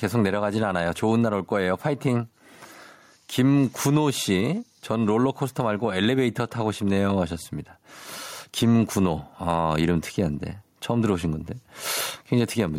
계속 내려가진 않아요. 좋은 날 올 거예요. 파이팅. 김군호 씨. 전 롤러코스터 말고 엘리베이터 타고 싶네요. 하셨습니다. 김군호. 아, 이름 특이한데. 처음 들어오신 건데. 굉장히 특이한